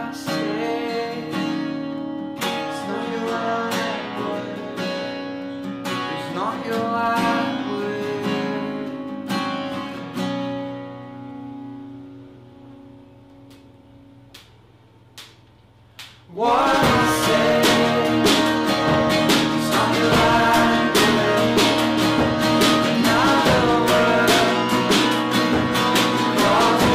One.